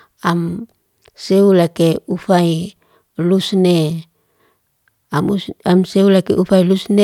Am seulake ufa'i lusne, am seulaka ufa lusune